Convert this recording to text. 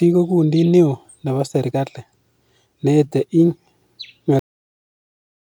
ko kundit neo nebo serikali ne ete ing ngalek chepkondok